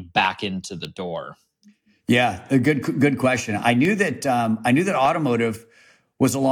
back into the door? Yeah, a good good question. I knew that um, I knew that automotive was a long